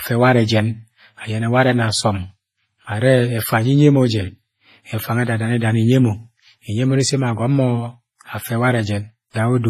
afẹ ularẹ jẹn ayẹnẹ ularẹ na asọm arẹ ẹfu yẹ inyi emo jẹ ẹfu nwa ẹdu dana idana inyi emo, uny emo iri sẹ euuo agọmọ afẹ ularẹ jẹn ga ye odo